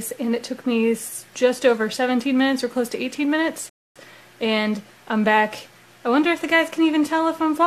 and it took me just over 17 minutes or close to 18 minutes and I'm back I wonder if the guys can even tell if I'm